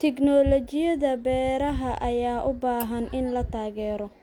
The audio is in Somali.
Tignoolajiyada beeraha ayaa u baahan in la taageero.